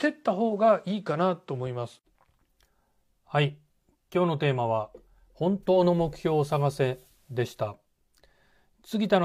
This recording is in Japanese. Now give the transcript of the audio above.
てった方がいいかなと思いますはい今日のテーマは本当の目標を探せでした杉田の